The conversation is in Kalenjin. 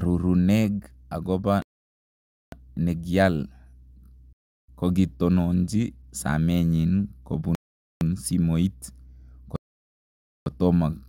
aruruneg agoba negiall , kogitononji samenyiin kopun simoit , kotoma